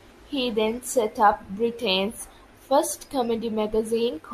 He then set up Britain's first comedy magazine